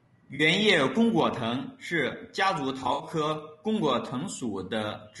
圆叶弓果藤是夹竹桃科弓果藤属的植